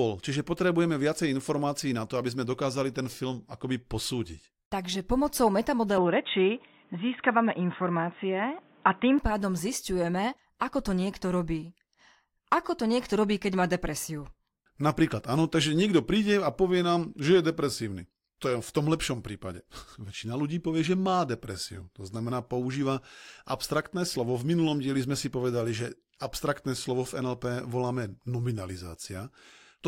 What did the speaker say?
bol. Čiže potrebujeme viacej informácií na to, aby sme dokázali ten film akoby posúdiť. Takže pomocou metamodelu reči získavame informácie a tým pádom zistujeme, ako to niekto robí. Ako to niekto robí, keď má depresiu. Napríklad, áno, takže niekto príde a povie nám, že je depresívny. To je v tom lepšom prípade. Väčšina ľudí povie, že má depresiu. To znamená, používa abstraktné slovo. V minulom dieli sme si povedali, že abstraktné slovo v NLP voláme nominalizácia. To